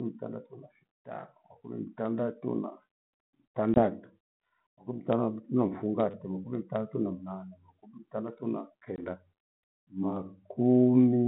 mtandatu na fitano, makumi mtandatu na mtandatu, makumi mtandatu na mfungate, makumi mtandatu na mnane, makumi mtandatu na kenda, makumii